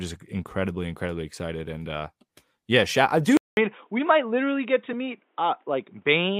just incredibly, incredibly excited. And uh yeah, shout, uh, dude. I mean, we might literally get to meet uh like Bane